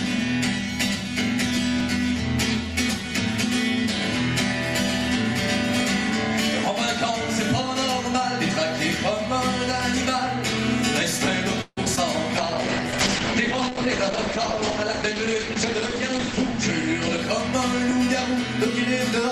Je deviens fou, j'hurle comme un loup-garou il est